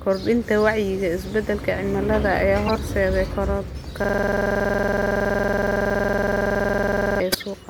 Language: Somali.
Kordhinta wacyiga isbeddelka cimilada ayaa horseedaysa korodhka ee suuqa.